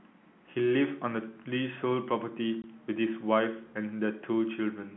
he lives on the leasehold property with his wife and their two children